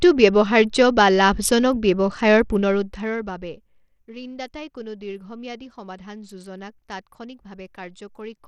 ব্যৱহাৰ্য বা লাভজনক ব্যৱসায়ৰ পুনৰুদ্ধাৰৰ বাবে ঋণদাতাই কোনো দীৰ্ঘম্যাদী সমাধান যোজনাক তাৎক্ষণিকভাৱে কাৰ্যকৰী